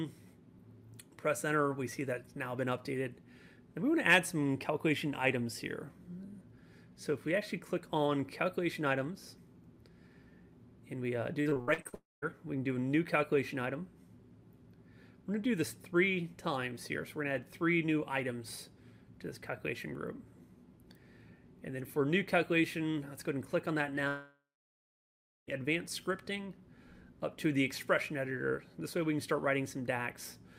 press enter, we see that's now been updated. And we want to add some calculation items here. So if we actually click on calculation items, and we uh, do the right click here, we can do a new calculation item. We're going to do this three times here. So we're going to add three new items to this calculation group. And then for new calculation, let's go ahead and click on that now. advanced scripting up to the expression editor. This way we can start writing some DAX